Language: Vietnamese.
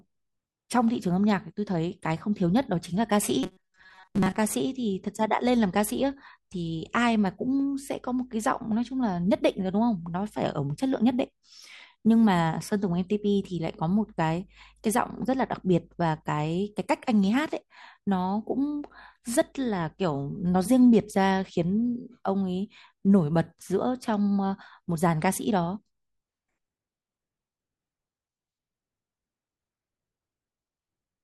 trong thị trường âm nhạc thì tôi thấy cái không thiếu nhất đó chính là ca sĩ mà ca sĩ thì thật ra đã lên làm ca sĩ á, thì ai mà cũng sẽ có một cái giọng nói chung là nhất định rồi đúng không nó phải ở một chất lượng nhất định nhưng mà Sơn Tùng MTP thì lại có một cái cái giọng rất là đặc biệt và cái cái cách anh ấy hát ấy nó cũng rất là kiểu nó riêng biệt ra khiến ông ấy nổi bật giữa trong ờ, một dàn ca sĩ đó